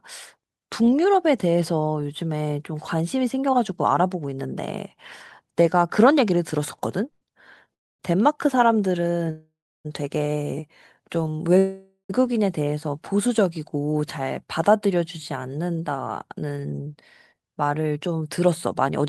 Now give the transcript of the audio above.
북유럽에 대해서 요즘에 좀 관심이 생겨가지고 알아보고 있는데, 내가 그런 얘기를 들었었거든? 덴마크 사람들은 되게 좀 외국인에 대해서 보수적이고 잘 받아들여주지 않는다는 말을 좀 들었어. 많이